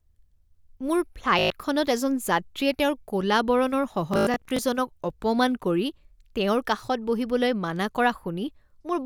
মোৰ ফ্লাইটখনত এজন যাত্ৰীয়ে তেওঁৰ ক'লা বৰণৰ সহযাত্ৰীজনক অপমান কৰি তেওঁৰ কাষত বহিবলৈ মানা কৰা শুনি মোৰ